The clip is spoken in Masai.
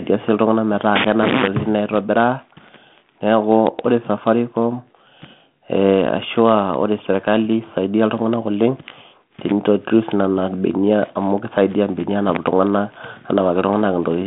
sii iltung'anak metaa kenap intokitin aitobiraa neeku ore safaricom eh, ashua ore serikali isaidia iltung'anak oleng teni [ccs]introduce nena benia amu kisaidia imbenia anap iltung'anak, anapaki iltuing'anak intokitin